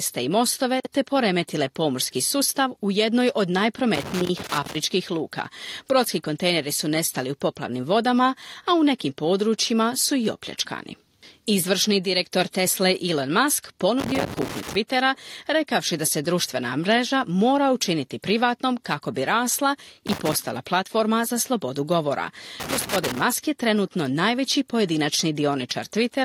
ceste i mostove te poremetile pomorski sustav u jednoj od najprometnijih afričkih luka. Brodski kontejneri su nestali u poplavnim vodama, a u nekim područjima su i opljačkani. Izvršni direktor Tesle Elon Musk ponudio je kupnju Twittera, rekavši da se društvena mreža mora učiniti privatnom kako bi rasla i postala platforma za slobodu govora. Gospodin Musk je trenutno najveći pojedinačni dioničar Twittera